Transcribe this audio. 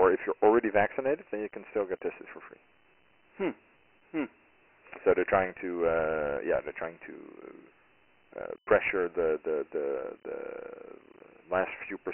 or if you're already vaccinated, then you can still get tested for free. Hmm. Hmm. So they're trying to uh, yeah they're trying to uh, pressure the, the the the last few